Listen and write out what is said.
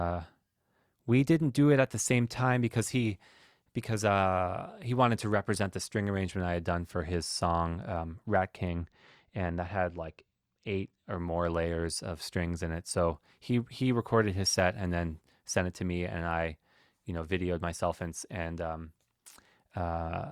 we didn't do it at the same time because he because uh, he wanted to represent the string arrangement I had done for his song um, Rat King, and that had like eight or more layers of strings in it. So he he recorded his set and then sent it to me, and I, you know, videoed myself and and um, uh,